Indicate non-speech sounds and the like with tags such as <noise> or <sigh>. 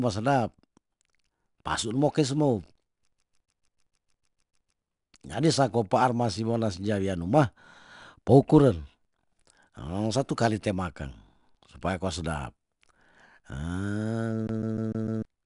mo sedap pasu nu mokei semoup jadi sako paar masiwon nasi jaha wian umah pou kuren <hesitation> satu kali te makeng supaya kwa sedap <hesitation>